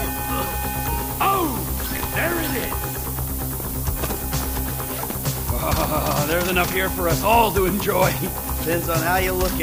oh, there it is. Oh, there's enough here for us all to enjoy. Depends on how you look